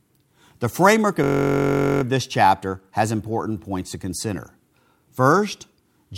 The framework of this chapter has important points to consider. First,